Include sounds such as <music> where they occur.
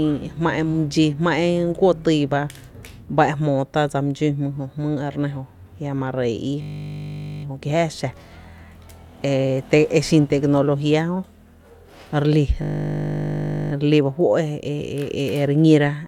my dxí jmá’n my guo my tyy ba e jmoo ta jmý jö jö re nɇ jö jiⱥ ma ree íí ki jaáä xa e xin tecnología jö re li <hesitation> reli ba fó’ e, <hesitation> e e re ñíra